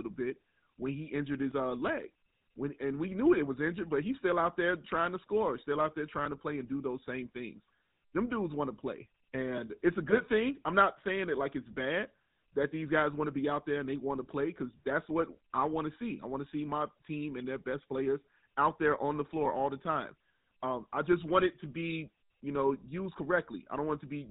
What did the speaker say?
little bit when he injured his uh, leg. When and we knew it was injured, but he's still out there trying to score, still out there trying to play and do those same things. Them dudes want to play, and it's a good thing. I'm not saying it like it's bad, that these guys want to be out there and they want to play because that's what I want to see. I want to see my team and their best players out there on the floor all the time. Um, I just want it to be, you know, used correctly. I don't want to be,